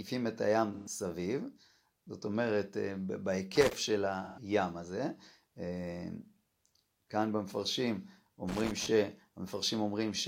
מקיפים את הים סביב, זאת אומרת אה, בהיקף של הים הזה. אה, כאן במפרשים אומרים ש... המפרשים אומרים